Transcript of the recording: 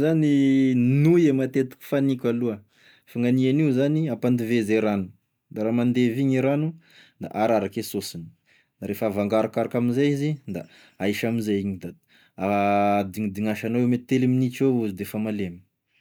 zany, nouille matetiky faniko aloha fanagny an'io zany ampandivezy e rano, da raha mandevy igny e rano, da araraky e saosiny, rehefa avy angarikarika amzay izy da ahisy amzay igny, da dignidigniasagnao eo ame telo minitra eo izy d'efa malemy